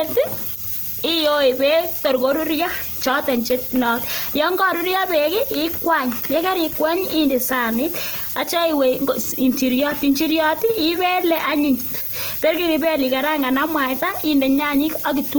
iyoe beek tor koruryo, choton che yon koruryo beek ii ikwany, ye karikwany ii inde saanit ak kityo iwe injiryot. Injiryot ibele anyun, tor ye keibel ikarangan ak mwaita inde nyanyik ak